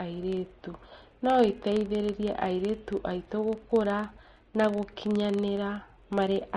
airĩtu no ĩteithĩrĩria airĩtu aitũ gũkũra, na gũkinyanĩra marĩ